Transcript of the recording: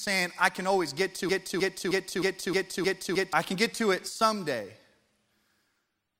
saying, I can always get to I can get to it someday,